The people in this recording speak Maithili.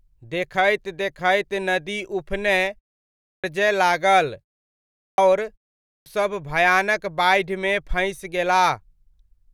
देखैत देखैत नदी उफनय, गरजय लागल, आओर ओसभ भयानक बाढ़िमे फँसि गेलाह।